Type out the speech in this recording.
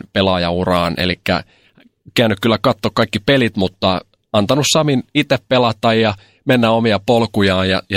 pelaajauraan, eli käynyt kyllä katsoa kaikki pelit, mutta antanut Samin itse pelata ja mennä omia polkujaan ja, ja